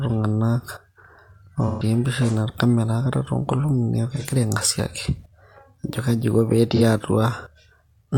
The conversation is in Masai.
tung'anak otii empisha iba camera toonkolong'i neeku kegira aing'asiaki ajo kaji iko petii atua